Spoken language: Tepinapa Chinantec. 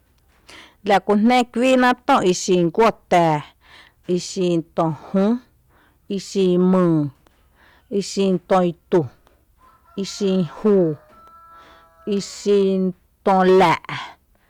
Laku jnⱥ kuiina tö ixin guó tⱥⱥ, ixin tö jü, ixin myy, ixin tö itu, ixin juu, ixin tö laa’,